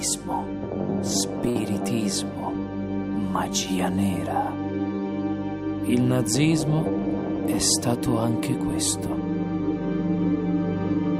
spiritismo, magia nera. Il nazismo è stato anche questo.